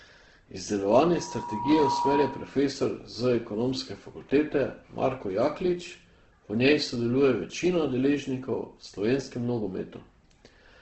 Izdelovanje strategije usmerja profesor z ekonomske fakultete Marko Jaklič, v njej sodeluje večina deležnikov v slovenskem nogometu.